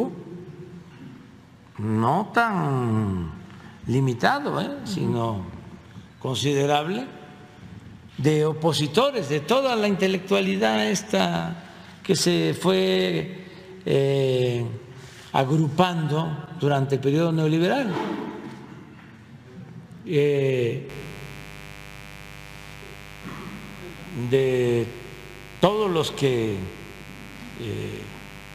no tan limitado, ¿eh? sino considerable, de opositores, de toda la intelectualidad esta que se fue eh, agrupando durante el periodo neoliberal. Eh, de todos los que